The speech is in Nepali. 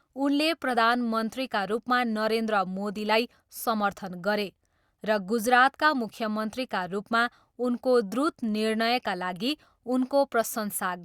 उनले प्रधानमन्त्रीका रूपमा नरेन्द्र मोदीलाई समर्थन गरे र गुजरातका मुख्यमन्त्रीका रूपमा उनको द्रुत निर्णयका लागि उनको प्रशंसा